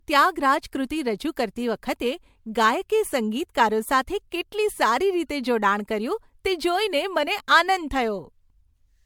'ત્યાગરાજ કૃતિ' રજૂ કરતી વખતે ગાયકે સંગીતકારો સાથે કેટલી સારી રીતે જોડાણ કર્યું તે જોઈને મને આનંદ થયો.